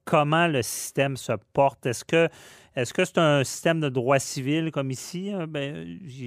comment le système se porte? Est-ce que est-ce que c'est un système de droit civil comme ici? Ben, il